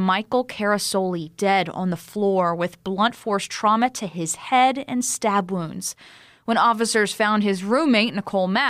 Michael Carasoli dead on the floor with blunt force trauma to his head and stab wounds. When officers found his roommate, Nicole